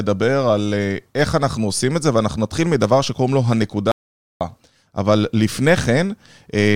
לדבר על אה, איך אנחנו עושים את זה, ואנחנו נתחיל מדבר שקוראים לו הנקודה אבל לפני כן, אה,